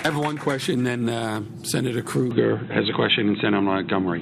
I have one question, then uh, Senator Krueger has a question, and Senator Montgomery.